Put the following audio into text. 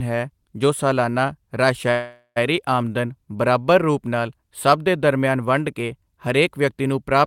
ਹੈ ਜੋ ਸਾਲਾਨਾ ਰਾਸ਼ਅਰੀ ਆਮਦਨ ਬਰਾਬਰ ਰੂਪ ਨਾਲ ਸਭ ਦੇ ਦਰਮਿਆਨ ਵੰਡ ਕੇ ਹਰੇਕ ਵਿਅਕਤੀ ਨੂੰ ਪ੍ਰਾਪਤ